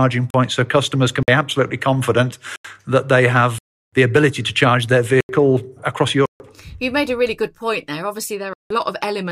charging points so customers can be absolutely confident that they have the ability to charge their vehicle across Europe. You have made a really good point there. Obviously, there lot of elements